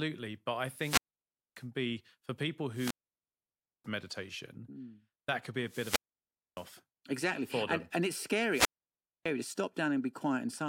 But I can be for people meditation, mm. that could be Exactly. And, and, it's scary. scary to stop down and be quiet and